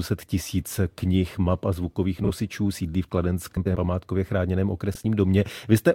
tisíc knih, map a zvukových nosičů, sídlí v Kladenském památkově chráněném okresním domě. Vy jste